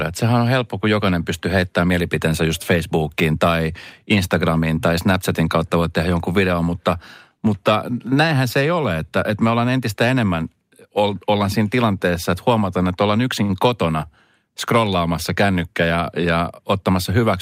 Että sehän on helppo, kun jokainen pystyy heittämään mielipiteensä just Facebookiin tai Instagramiin tai Snapchatin kautta voi tehdä jonkun videon, mutta, mutta näinhän se ei ole, että, että me ollaan entistä enemmän ollaan siinä tilanteessa, että huomataan, että ollaan yksin kotona scrollaamassa kännykkä ja, ja ottamassa